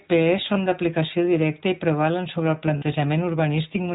PE són d'aplicació directa i prevalen sobre el planejament urbanístic